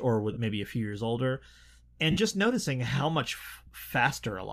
or with maybe a few years older and just noticing how much f- faster a